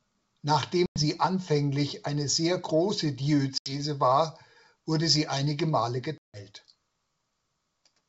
Nachdem sie anfänglich eine sehr große Diözese war, wurde sie einige Male geteilt.